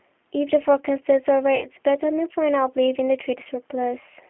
if the forecasters are right it's bad timing for an uplift in the trade surplus